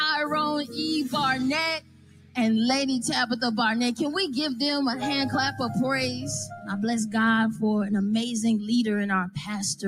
Tyrone E. Barnette and Lady Tabitha Barnette. Can we give them a hand clap of praise? I bless God for an amazing leader and our pastor,